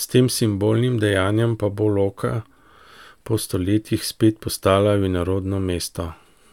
S tem simbolnim dejanjem pa bo Loka po stoletjih spet postala vinorodno mesto.